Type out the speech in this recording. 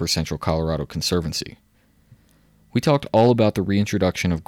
Central Colorado Conservancy we talked all about the reintroduction of